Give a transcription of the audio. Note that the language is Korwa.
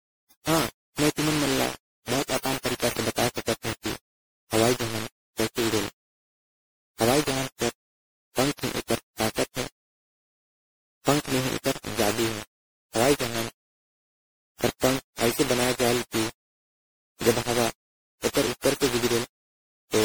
ह में तुमान मन ल बहुत आसान तरीका से बता सकत। हो कि हवाई जहाज कैसे उड़ेल हवाई जहाज के पंख ही आकर ताकत हे। आंख में ही एकर जादू है हवाई जहाज के पंख ऐसे बनैल जेल की। जब हवा ओकर उपर से गुजरे तो